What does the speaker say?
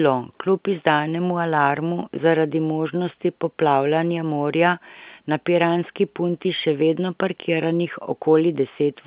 kljub izdanemu alarmu zaradi možnosti poplavljanja morja na piranski punti še vedno parkiranih okoli deset